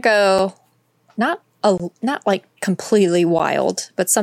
go not a not like completely wild, but